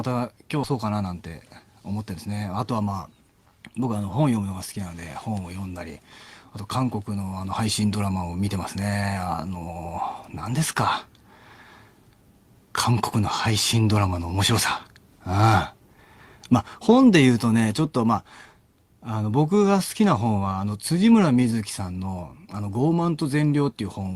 た今そうかななんて思ってるんですね。あとはまあ、僕はあの本読むのが好きなので本を読んだり、あと韓国のあの配信ドラマを見てますね。あの何ですか。韓国の配信ドラマの面白さ。まあ、本で言うとね、ちょっとまあ、あの、僕が好きな本は、あの、辻村瑞希さんの、あの、傲慢と善良っていう本